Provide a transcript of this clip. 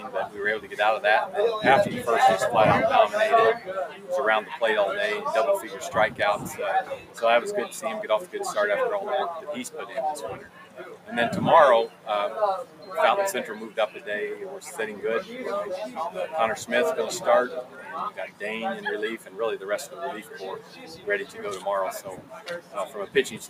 but we were able to get out of that. And then after the first, he was flat out dominated. He was around the plate all day, double figure strikeouts. Uh, so that was good to see him get off a good start after all the work that he's put in this winter. And then tomorrow, uh, Fountain Central moved up a day. We're sitting good. Connor Smith's going to start. We've got Dane in relief and really the rest of the relief corps ready to go tomorrow. So uh, from a pitching